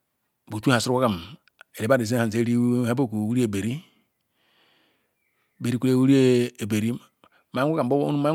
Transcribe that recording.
butu neh owa nele badu eze Ham zeh eri nri ekpori beh ri kwele nri eperi nhaya ngwo wah